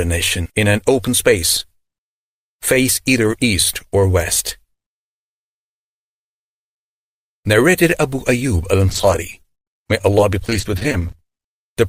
urination in an open space. Face either east or west narrated Abu Ayyub al Ansari, may Allah be pleased with him, the